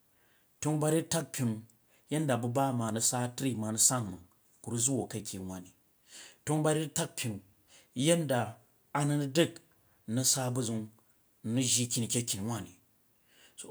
Tanuberi rag tan pinu yanda aras sa nuna masan mang ku rəg tag tas piinu yanda azəma rag ba bazəm nəg rəg jiri kinike yauwahre su